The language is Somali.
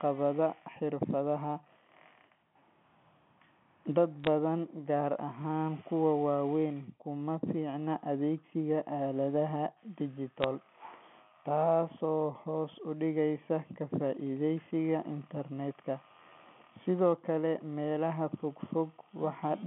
caqabadha xirfadhaha, dad bathan gaar ahaan kuwa wa weyn kumaficna athegsitha aladhaha digital taaso hoos udigeysa ka faidheysiga internetka. Sithokale melaha fog fog waxa